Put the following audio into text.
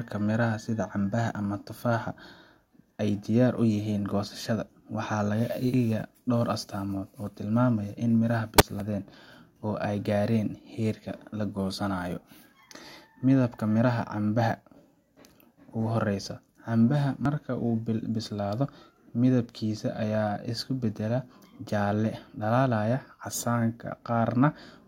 marka miraha sida cambaha ama tufaaxa ay diyaar u yihiin goosashada, waxaa la eega dhowr astaamood oo tilmaamaya in miraha bislaadeen oo ay gaareen heerkii la goosanayo. Midabka miraha waa calaamadda ugu horreysa. Cambaha marka uu bislaado midabkiisa ayaa isu beddela jaalle dhalaalaya, casaanka qaarna